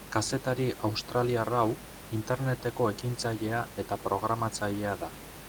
Kazetari australiar hau Interneteko ekintzailea eta programatzailea da.